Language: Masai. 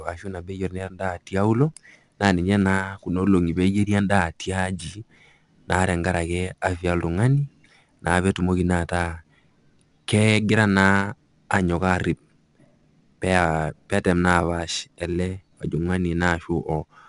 ashu nabo eyer naa endaa tiaulo naa ninye naa kuna olong'i pee eyeri endaa tiaji naa tenkarake afya oltung'ani naa peetumoki naa ataa kegira naa aarip pear, pee etem naa apaash ele ojong'ani naa ashu